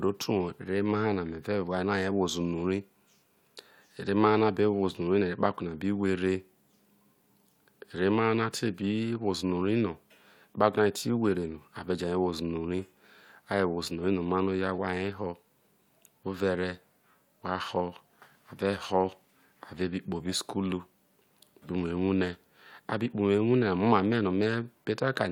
oto uwou nare ero emaha na me ue uvai no a nyei woze rai ero emaha na bi woze unu ero ekpako ba bi bwere ero emaha be wobe unu ral no ekpa na tebije hwere no a ve je nyai woze unv rai a je woze unu rai nome no oya wha ny arho overe wha ho ave ho ave kpoho isukulu obo uwor ewubre abr kpoh ouwor ewuhre me omame nomebetakar